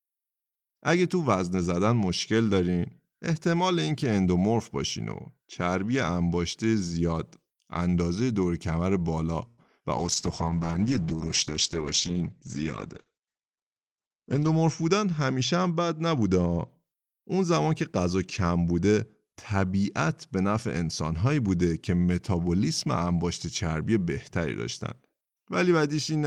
اگه تو وزن زدن مشکل دارین، احتمال اینکه اندومورف باشین و چربی انباشته زیاد، اندازه دور کمر بالا و استخوانبندی درشت داشته باشین زیاده. اندومورف بودن همیشه هم بد نبوده اون زمان که غذا کم بوده طبیعت به نفع انسانهایی بوده که متابولیسم انباشت چربی بهتری داشتن ولی بدیش اینه